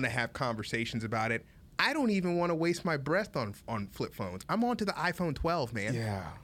to have conversations about it. I don't even want to waste my breath on on flip phones. I'm on to the iPhone 12, man. Yeah.